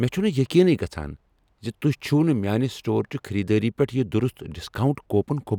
مےٚ چُھنہٕ یقینٕی گژھان زِ تُہۍ چھو نہٕ میانِہ سٹور چہ خریدٲری پیٹھ یہ درست ڈسکاؤنٹ کوپن